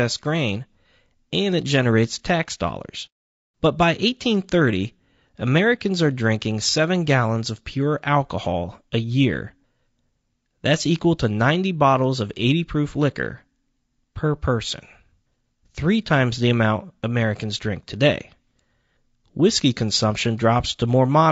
grain, and it generates tax dollars. But by 1830, Americans are drinking 7 gallons of pure alcohol a year. That's equal to 90 bottles of 80 proof liquor per person three times the amount Americans drink today. Whiskey consumption drops to more modern